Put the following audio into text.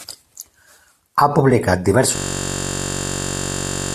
Ha publicat diversos